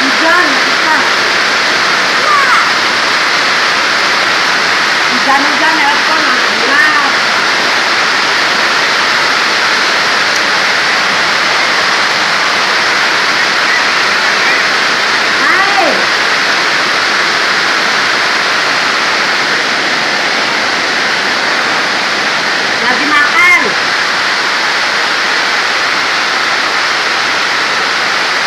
hujan hujan jangan. hujan ya.